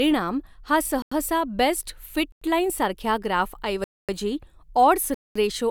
परिणाम हा सहसा बेस्ट फिट लाईन सारख्या ग्राफऐवजी ऑड्स रेशो